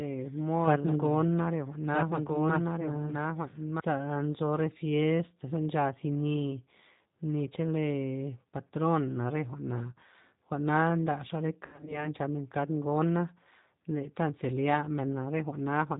mola'na kad ngona re jwa'na jwa'n mas'aa za nzo re fiestaze ncha zyni', ni chole patrona re jwa'na, jwa'na ndaxa re kadya ncha men kad ngona le ta nzelyamena re jwa'na